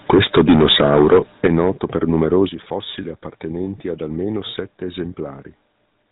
Questo dinosauro è noto per numerosi fossili appartenenti ad almeno sette esemplari.